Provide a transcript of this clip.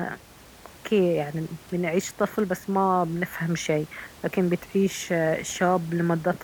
اوكي يعني بنعيش طفل بس ما بنفهم شي لكن بتعيش شاب لمدة